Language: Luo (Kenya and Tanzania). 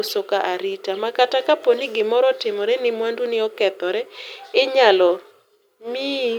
miuso ka arita makata kaponi gimoro otimoreni mwandu ni okethore, inyalo miyi